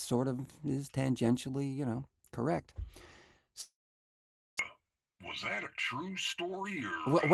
sort of is tangentially, you know, correct. was that a true story? Or... Well,